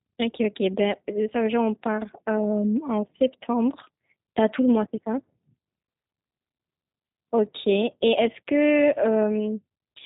Ok, ok, ben, de ça, genre, on part euh, en septembre. T'as tout le mois, c'est ça? Ok. Et est-ce que euh,